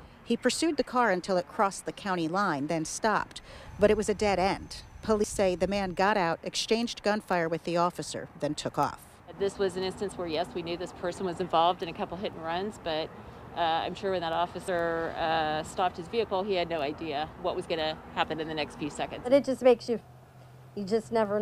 He pursued the car until it crossed the county line, then stopped, but it was a dead end. Police say the man got out, exchanged gunfire with the officer, then took off. This was an instance where, yes, we knew this person was involved in a couple hit and runs, but uh, I'm sure when that officer uh, stopped his vehicle, he had no idea what was going to happen in the next few seconds. And it just makes you, you just never